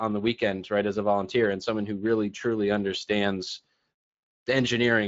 on the weekends, right, as a volunteer, and someone who really truly understands the engineering